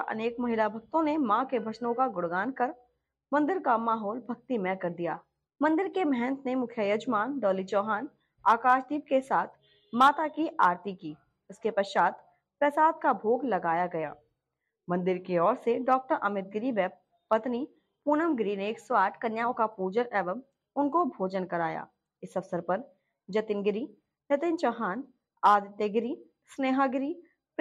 अनेक महिला भक्तों ने मां के भजनों का गुणगान कर मंदिर का माहौल भक्तिमय कर दिया मंदिर के महंत ने मुख्य यजमान डॉली चौहान आकाशदीप के साथ माता की आरती की उसके पश्चात प्रसाद का भोग लगाया गया मंदिर की ओर से डॉक्टर अमित गिरी व पत्नी पूनम गिरी ने एक कन्याओं का पूजन एवं उनको भोजन कराया इस अवसर पर जतिन गिरी नितिन चौहान आदित्य गिरी स्नेहा गिरी